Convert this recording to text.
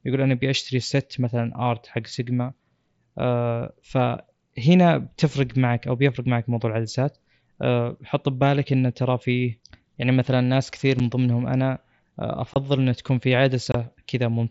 يقول انا ابي اشتري ست مثلا ارت حق سيجما آه، فهنا بتفرق معك او بيفرق معك موضوع العدسات آه، حط ببالك انه ترى في يعني مثلا ناس كثير من ضمنهم انا آه، افضل ان تكون في عدسه كذا